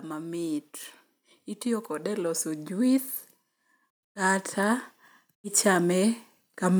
mamit. Itiyo kode kode e loso juis kata ichame